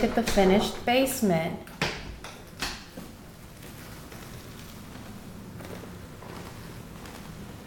at the finished basement.